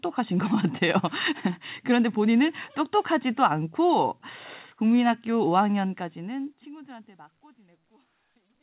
똑똑하신 것 같아요. 그런데 본인은 똑똑하지도 않고 국민학교 5학년까지는 친구들한테 맞고 지냈고 이